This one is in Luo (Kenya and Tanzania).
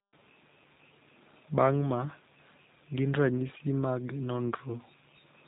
Bang' ma gin ranyisi mag nonro